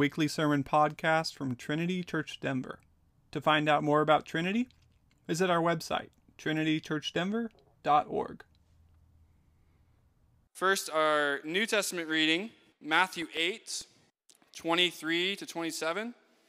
weekly sermon podcast from Trinity Church Denver. To find out more about Trinity, visit our website, trinitychurchdenver.org. First, our New Testament reading, Matthew 8, 23 to 27.